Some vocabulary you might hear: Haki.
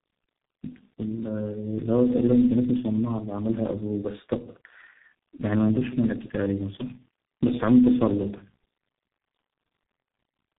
ال- آه، اللي هو تقريبا كانت مصنعة اللي عملها أبوه بس طب يعني ما عندوش ملكي تقريبا صح؟ بس عنده تسلط